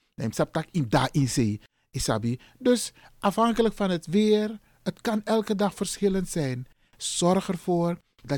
dan in da in sei isabi dus afhankelijk van het weer het kan elke dag verschillend zijn zorg ervoor dat